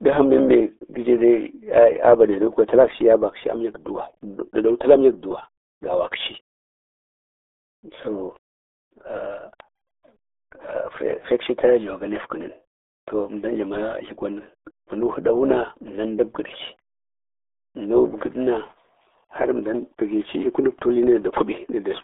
ɗəhan bembe gəju dai a Baderi talakchi ya bakchi am'yak duwa. Dəɗow tala am ‘ysk duwa. Akchi fekchi tala jlawa go ɗek vənən. əmdan jlamago altigwanda. vənən həɗawu na əmdan dagbəɗəkchi. əmdan əgbəɗəna. əmkchineau pagakchi kunək tulina da kuɓina datlti